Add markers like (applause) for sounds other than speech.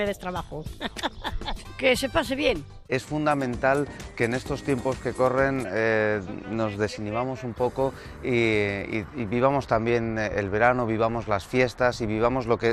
me des trabajo. (laughs) que se pase bien. Es fundamental que en estos tiempos que corren eh, nos desinhibamos un poco y, vivamos también eh, el verano, vivamos las fiestas y vivamos lo que,